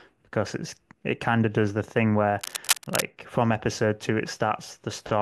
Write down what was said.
because it's it kind of does the thing where like from episode two it starts the story